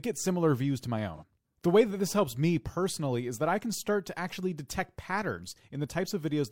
get similar views to my own. The way that this helps me personally is that I can start to actually detect patterns in the types of videos